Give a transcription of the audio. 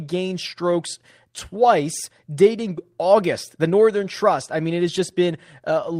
gained strokes twice dating August, the Northern Trust. I mean, it has just been uh,